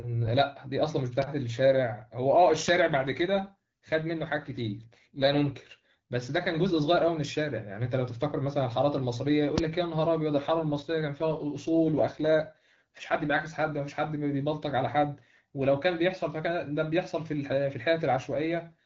لا دي اصلا مش بتاعت الشارع هو اه الشارع بعد كده خد منه حاجات كتير لا ننكر بس ده كان جزء صغير قوي من الشارع يعني انت لو تفتكر مثلا الحارات المصريه يقول لك يا نهار ابيض الحاره المصريه كان فيها اصول واخلاق مفيش حد بيعاكس حد مفيش حد بيبلطج على حد ولو كان بيحصل فكان ده بيحصل في الح... في الحياه العشوائيه